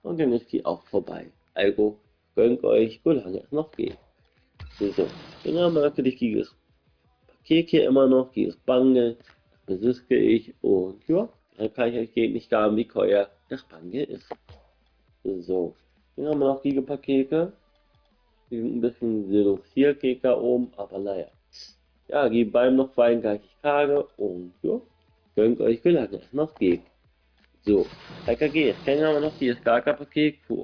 und dann ist die auch vorbei. Also gönnt euch, solange es noch geht. So, genau haben ich dieses Paket hier immer noch, dieses Bange, besitze ich und ja, dann kann ich euch nicht sagen, wie teuer das Bange ist. So, dann haben wir noch Gigapakete, die sind ein bisschen reduziert, geht da oben, aber naja. Ja, die beiden noch 32 Tage und ja. Gönnt euch es noch geht. So, LKG, ich kenne aber noch dieses Starker-Paket für